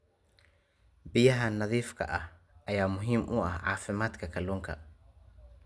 Biyaha nadiifka ah ayaa muhiim u ah caafimaadka kalluunka.